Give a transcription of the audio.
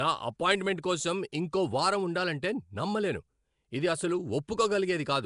నా అపాయింట్మెంట్ కోసం ఇంకో వారం ఉండాలంటే నమ్మలేను. ఇది అస్సలు ఒప్పుకోగలిగేది కాదు.